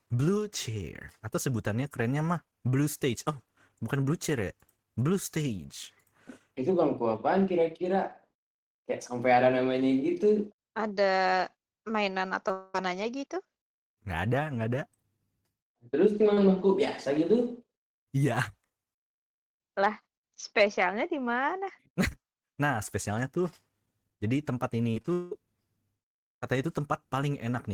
blue chair atau sebutannya kerennya mah blue stage. Oh, bukan blue chair ya, blue stage. Itu bangku apaan kira-kira? Kayak sampai ada namanya gitu? Ada mainan atau wahananya gitu? Nggak ada, nggak ada. Terus cuma bangku biasa gitu? Iya, lah, spesialnya di mana? Nah, nah, spesialnya tuh jadi tempat ini itu katanya itu tempat paling enak